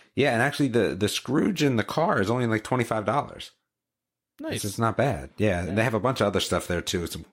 Yeah, and actually the the Scrooge in the car is only like twenty five dollars. Nice. It's not bad. Yeah. yeah. they have a bunch of other stuff there too. Some